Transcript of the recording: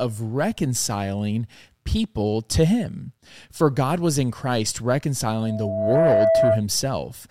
of reconciling people to him. For God was in Christ reconciling the world to himself,